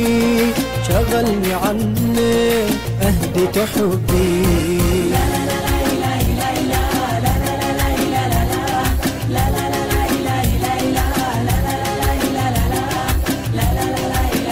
شغلني عنك أهدي حبي